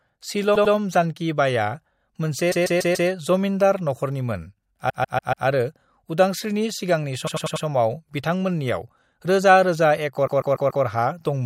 सीलम जानकी बाईया मोनसे जमीन्दार नखरनिमोन आरो उदांस्रीनि सिगांनि समाव बिथांमोन्नियाव रोजा-रोजा एकर हा दंमोन।